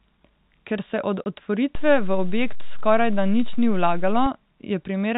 Ker se od otvoritve v objekt skorajda nič ni vlagalo, je primeren